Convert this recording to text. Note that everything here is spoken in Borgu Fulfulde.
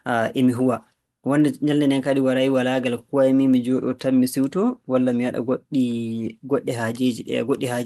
e mi huwa. Wonnde nyalnde nden kadi waray walaa ngal kuway-mi, mi njooɗoo tan mi siwtoo, walla mi waɗa goɗɗi - goɗɗi haaje-- goɗɗi